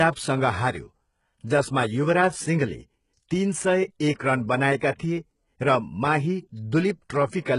पन्जाबसँग हाऱ्यो जसमा युवराज सिंहले तिन सय एक रन बनाएका थिए र माही दुलीप ट्रफीका